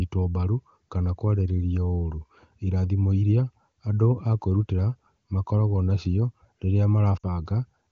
kũnyitwo mbaru kana kwarĩrĩrio ũru, irathimo iria andũ a kwĩrutĩra makoragwo nacio rĩrĩa marabanga